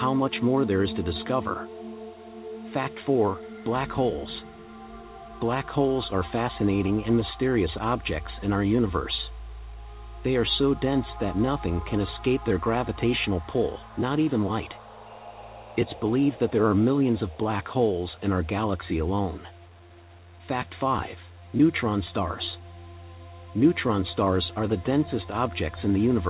how much more there is to discover. Fact 4. Black Holes Black holes are fascinating and mysterious objects in our universe. They are so dense that nothing can escape their gravitational pull, not even light. It's believed that there are millions of black holes in our galaxy alone. Fact 5. Neutron stars. Neutron stars are the densest objects in the